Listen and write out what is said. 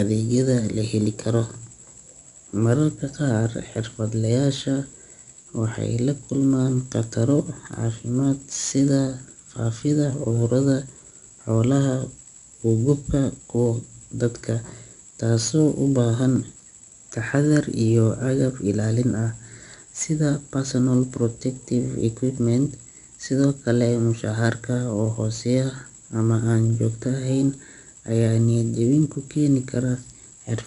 adeegyada la heli karo. Mararka qaar xirfadlayaashu waxay la kulmaan khataro caafimaad sida faafidda cudurrada xoolaha uga gudba kuwa dadka, taasoo u baahan taxadar iyo agab ilaalin ah sida personal protective equipment. Sidoo kale, mushaharka oo hooseeya ama aan joogto ahayn ayaa niyad jebin ku keeni kara xirfadlayaasha